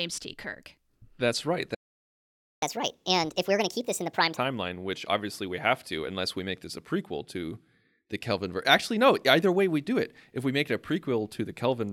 James T. Kirk. That's right. That's right. And if we're going to keep this in the prime timeline, which obviously we have to, unless we make this a prequel to the Kelvin. Ver- Actually, no. Either way, we do it. If we make it a prequel to the Kelvin